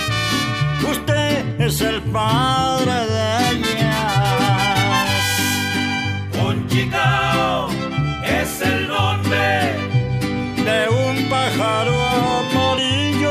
usted es el padre de